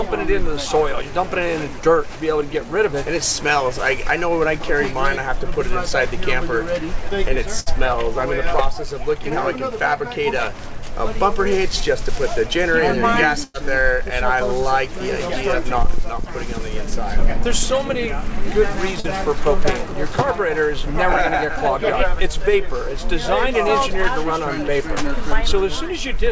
dumping it into the soil, you're dumping it the dirt to be able to get rid of it. And it smells. I, I know when I carry mine, I have to put it inside the camper, and it smells. I'm in the process of looking how I can fabricate a a bumper hitch just to put the generator and gas out there, and I like the idea of not putting on the inside. Okay. There's so many good reasons for propane. Your carburetor is never going to get clogged up. It's vapor. It's designed and engineered to run on vapor. So as soon as you